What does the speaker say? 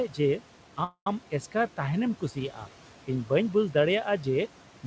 ᱡᱮ ᱟᱢ ᱮᱥᱠᱟᱨ ᱛᱟᱦᱮᱱᱮᱢ ᱠᱩᱥᱤᱭᱟᱜᱼᱟ, ᱤᱧ ᱵᱟᱹᱧ ᱵᱩᱡ ᱫᱟᱲᱮᱭᱟᱜᱼᱟ ᱡᱮ,